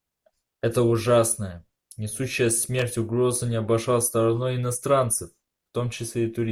Эта ужасная, несущая смерть угроза не обошла стороной и иностранцев, в том числе